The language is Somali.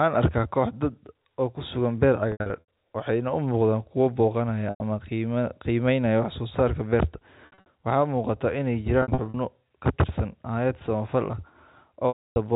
arkaa koox dad ah oo ku sugan beer cagaaran, waxayna u muuqdaan kuwo booqanaya ama qiimeynaya wax soo saarka beerta. Waxaa muuqata in ay jiraan xubno ka tirsan hay'ad samafal ah oo